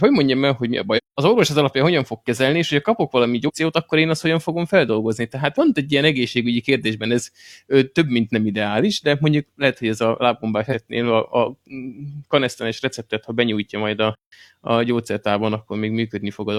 hogy mondjam el, hogy mi a bajom. Az orvos az alapján hogyan fog kezelni, és hogyha kapok valami instrukciót, akkor én azt hogyan fogom feldolgozni. Tehát pont egy ilyen egészségügyi kérdésben ez több, mint nem ideális, de mondjuk lehet, hogy ez a lábombás esetnél a, a mm, kanesztenes receptet, ha benyújtja majd a, a gyógyszertában, akkor még működni fog a